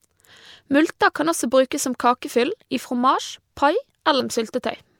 Multer kan også brukes som kakefyll, i fromasj, pai eller som syltetøy.